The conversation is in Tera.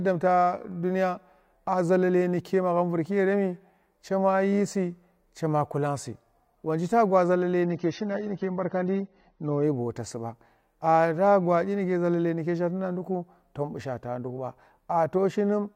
damta duniya a zalale nuke magham vurki yeremi cham yi si chema kulang si wonji tal gwa zalale nuke shina dyi barkandi no shi boote si ba aa ta gwa dyinuke zalale shi na dyi nuke barkandi no shi boote si ba aa ta gwa dyi nuke zalalle shata na ndukku noka shata nduk ba